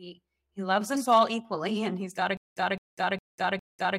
He, he loves us all equally and he's got a